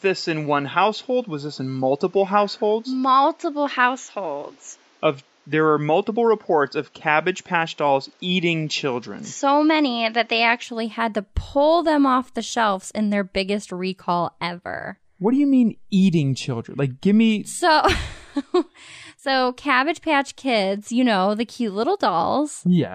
this in one household? Was this in multiple households? Multiple households. Of there are multiple reports of cabbage patch dolls eating children. So many that they actually had to pull them off the shelves in their biggest recall ever. What do you mean eating children? Like give me So So Cabbage Patch Kids, you know, the cute little dolls. Yeah.